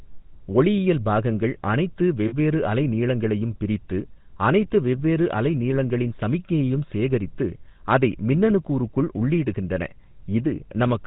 ஒளியியல் பாகங்கள் அனைத்து வெவ்வேறு அலைநீளங்களையும் பிரித்து அனைத்து வெவ்வேறு அலைநீளங்களின் சமிக்ஞையையும் சேகரித்து அதை மின்னணு கூறுக்குள் உள்ளீடுகின்றன இது நமக்கு